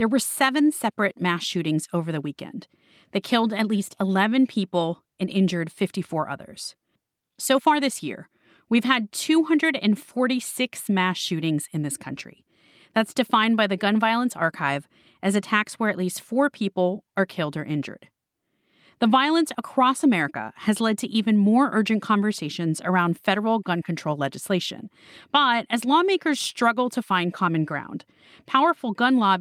There were seven separate mass shootings over the weekend that killed at least 11 people and injured 54 others. So far this year, we've had 246 mass shootings in this country. That's defined by the Gun Violence Archive as attacks where at least four people are killed or injured. The violence across America has led to even more urgent conversations around federal gun control legislation. But as lawmakers struggle to find common ground, powerful gun